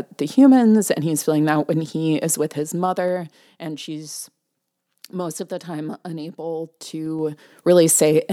at the humans, and he's feeling that when he is with his mother, and she's most of the time unable to really say